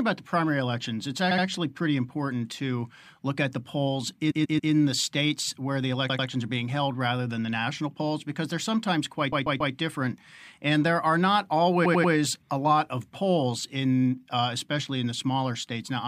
about the primary elections it's actually pretty important to look at the polls in the states where the elections are being held rather than the national polls because they're sometimes quite different and there are not always a lot of polls in uh, especially in the smaller states now